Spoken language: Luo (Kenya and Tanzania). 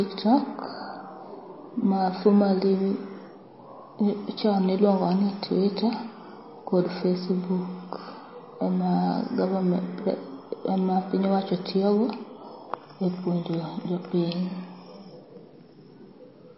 tiktok, ma formerly chon ne iluongo ni Twitter kod facebuk ema government piny owacho tiyo go epuonjo jopiny pause.